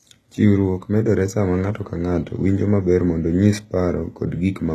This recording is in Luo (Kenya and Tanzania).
Chiwruok medore sama ng’ato ka ng’ato winjo maber mondo onyis paro kod gik ma